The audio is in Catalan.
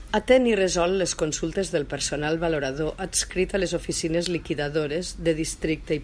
Atén i resol les consultes del personal valorador adscrit a les oficines liquidadores de districte